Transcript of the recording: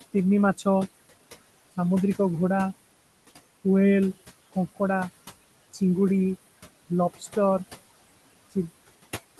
ସ୍ତିମ୍ମୀ ମାଛଵ, ସମୋଦ୍ରୀ କୋ ଘୋଡା। ହୁଏଲ, କୌଂକୋଡା, ଚିଂଗୁଡୀ, ଲବ୍ସ୍ଟର।